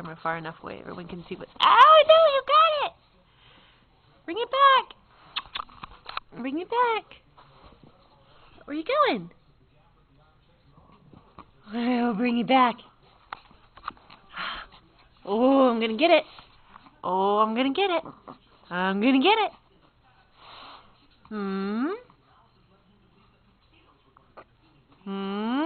camera far enough away. Everyone can see what. Oh no, you got it! Bring it back. Bring it back. Where are you going? I'll bring you back. Oh, I'm gonna get it. Oh, I'm gonna get it. I'm gonna get it. Hmm. Hmm.